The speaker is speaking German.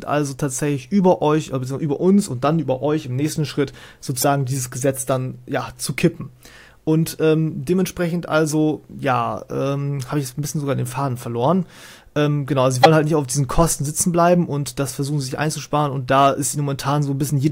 also tatsächlich über euch, äh, beziehungsweise über uns und dann über euch im nächsten Schritt sozusagen dieses Gesetz dann ja zu kippen. Und ähm, dementsprechend also, ja, ähm, habe ich jetzt ein bisschen sogar den Faden verloren. Ähm, genau, sie wollen halt nicht auf diesen Kosten sitzen bleiben und das versuchen sie sich einzusparen und da ist momentan so ein bisschen jedes